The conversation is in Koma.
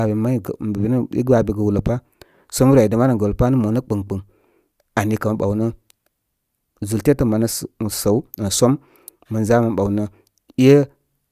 i gba be gawlə páy. So mə rwidə marəm gəwlə pá monə kpɨŋkpɨŋ. Ani kə mə ɓaw nə zúl tétə manə səw nə som. Mənza mən ɓaw nə é